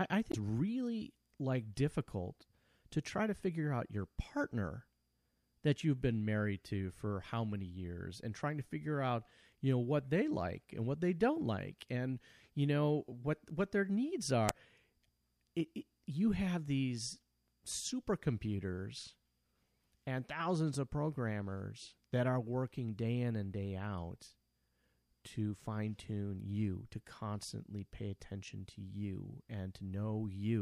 I, I think really like difficult to try to figure out your partner that you've been married to for how many years and trying to figure out you know what they like and what they don't like and you know what what their needs are it, it, you have these supercomputers and thousands of programmers that are working day in and day out to fine tune you to constantly pay attention to you and to know you